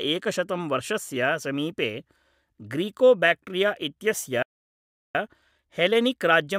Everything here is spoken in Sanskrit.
वर्षस्य समीपे ग्रीकोबैक्ट्रिया इत्यस्य हेलेनिक्राज्यं